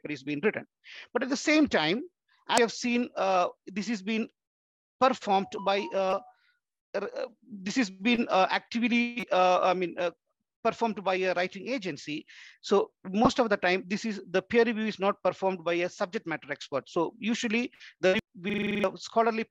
is being written. But at the same time, as have seen, uh, this is being performed by, uh, uh this has been uh, actively, I mean, performed by a writing agency. So most of the time, this is the peer review is not performed by a subject matter expert. So usually the will a scholarly